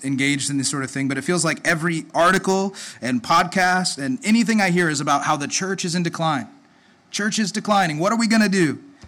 engaged in this sort of thing, but it feels like every article and podcast and anything I hear is about how the church is in decline. Church is declining. What are we going to do?